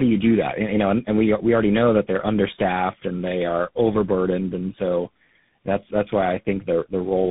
do you do that and, you know and, and we we already know that they're understaffed and they are overburdened and so that's that's why I think the the role